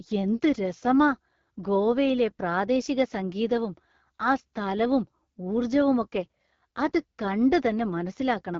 എന്ത് രസമാ ഗോവയിലെ പ്രാദേശിക സംഗീതവും ആ സ്ഥലവും ഊർജ്ജവുമൊക്കെ, അത് കണ്ട് തന്നെ മനസിലാക്കണം.